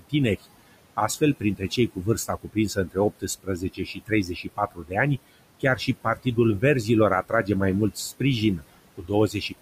tineri. Astfel, printre cei cu vârsta cuprinsă între 18 și 34 de ani, chiar și Partidul Verzilor atrage mai mult sprijin, cu